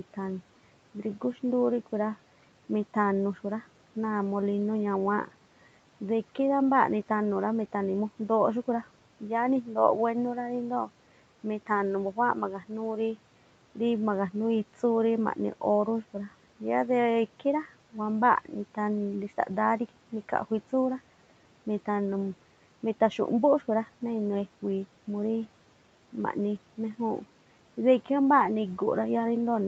mi̱tha̱n mitdrigú xndúú ríꞌkhu̱ rá, mi̱thanu̱ xkhu rá náa̱ molinó ñawáánꞌ de ikhí rá nddoo̱ wámbáa̱ nithanu̱ rá mitha̱ni̱ mujndoo xúꞌkhui̱ rá. yáá nijndooꞌ wénú rá ridoo̱ mitha̱nu̱ mbu̱juáá ma̱̱gajnúú ríí rí maga̱jnúú itsúú rí maꞌni oró xkhui̱ rá. Yáá de ikhí rá wámbáa̱ꞌ xtaꞌdáá rí mikhaꞌju itsúú rá, mi̱thanu̱ mitha̱xu̱ꞌmbúꞌ xkhui̱ rá, náa̱ inuu e̱jui̱i murí maꞌni méjúúnꞌ, de ikhí mbáa̱ꞌ niguꞌ rá yáá ndoo̱